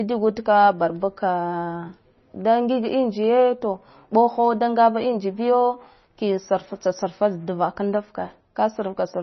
bidigud ka barabuka da ngig injiye ɓoho da nagabaluji biyo kisarfa sarfa dva kanda fka ka sarfa